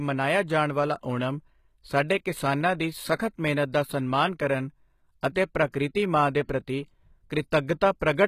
ਮਨਾਇਆ ਜਾਣ ਵਾਲਾ ਓਣਮ, ਸਾਡੇ ਕਿਸਾਨਾਂ ਦੀ ਸਖ਼ਤ ਮਿਹਨਤ ਦਾ ਸਨਮਾਨ ਕਰਨ ਅਤੇ ਪਕ੍ਰਿਤੀ ਮਾਂ ਦੇ ਪ੍ਰਤੀ ਕ੍ਰਿਤੱਗਤਾ ਪ੍ਰਗਟ